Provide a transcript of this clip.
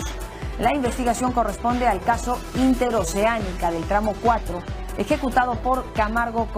La investigación corresponde al caso Interoceánica del tramo 4, ejecutado por Camargo